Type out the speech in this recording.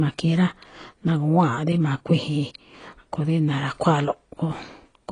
makiin rá, na̱guwáanꞌ rí ma̱kuíji̱in, a̱ꞌkho̱ rí na̱ra̱khuáalo̱ꞌ